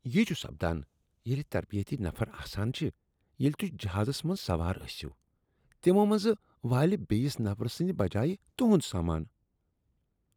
یی چھ سپدان ییٚلہ تربیتی نفر آسان چھ۔ ییٚلہ تُہۍ جہازس منٛز سوار ٲسوٕ، تمو منٛز والہ بیٚیس نفرٕ سٕندۍ بجایہ تُہنٛد سامان۔